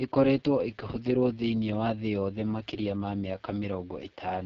ĩkoretwo ĩgĩhũthĩrũo thĩinĩ wa thĩ yothe makĩria ma mĩaka mĩrongo ĩtano.